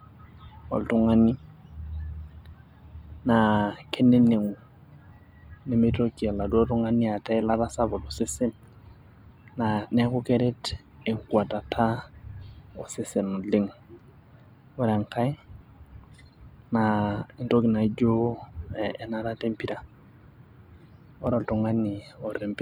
oltungani naa keneneng'u nemeitoki oladuo tungani aata eilata tosesen. naa neeku keret enkuatata osesen oleng. ore enkae naa entoki naijo enarata empira. ore oltungani, oor empira